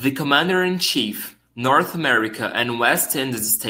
The Commander-in-Chief, North America and West Indies